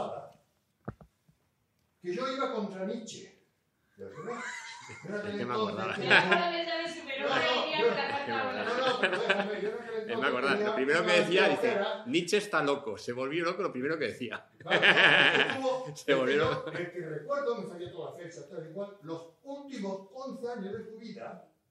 pasada, que yo iba contra Nietzsche. ¿Ya el me acordaba. me acordaba. Lo primero que decía, dice, Nietzsche está loco. Se volvió loco lo primero que decía. Se volvió loco. El que recuerdo, me sabía todas las fechas, los últimos 11 años de su vida,